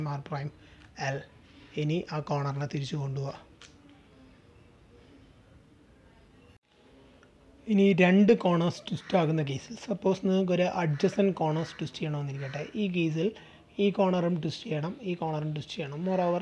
R prime L ഇനി ആ കോണറിനെ തിരിച്ചു കൊണ്ടുപോവുക ഇനി രണ്ട് കോണേഴ്സ് ട്വിസ്റ്റ് ആകുന്ന കേസിൽ സപ്പോസ് നിങ്ങൾക്ക് ഒരു അഡ്ജസൻ കോണേഴ്സ് ട്വിസ്റ്റ് ചെയ്യണമെന്നിരിക്കട്ടെ ഈ കേസിൽ ഈ കോണറും ട്വിസ്റ്റ് ചെയ്യണം ഈ കോണറും ട്വിസ്റ്റ് ചെയ്യണം മോർ ഓവർ